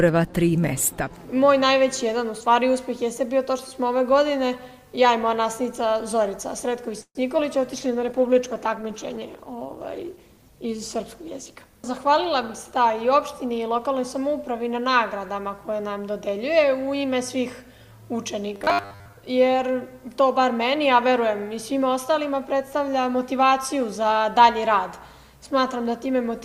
prva tri mesta. Moj najveći jedan u stvari je se bio to što smo ove godine ja i moja nasnica Zorica Sretković-Nikolić otišli na republičko takmičenje ovaj, iz srpskog jezika. Zahvalila bih se ta i opštini i lokalnoj samoupravi na nagradama koje nam dodeljuje u ime svih učenika, jer to bar meni, a verujem i svima ostalima, predstavlja motivaciju za dalji rad. Smatram da time